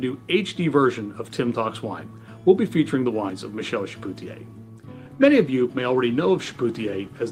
new HD version of Tim Talks Wine, we'll be featuring the wines of Michel Chapoutier. Many of you may already know of Chapoutier as